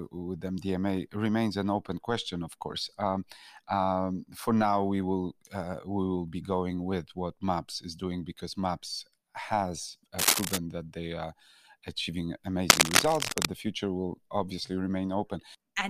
with MDMA remains an open question, of course. Um, um, for now, we will uh, we will be going with what MAPS is doing because MAPS has uh, proven that they are achieving amazing results, but the future will obviously remain open. And